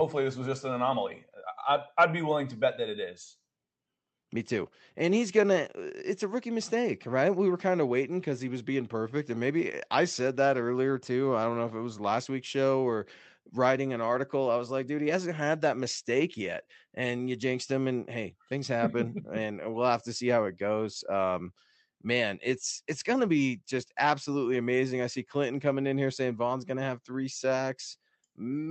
hopefully this was just an anomaly. I, I'd be willing to bet that it is. Me too. And he's going to, uh, it's a rookie mistake, right? We were kind of waiting because he was being perfect. And maybe I said that earlier too. I don't know if it was last week's show or writing an article. I was like, dude, he hasn't had that mistake yet. And you jinxed him. And hey, things happen. and we'll have to see how it goes. Um, man, it's it's gonna be just absolutely amazing. I see Clinton coming in here saying Von's gonna have three sacks